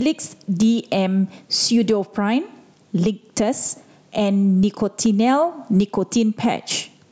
Sedilix D M Pseudoephrine Linctus and Nicotinell Nicotine Patch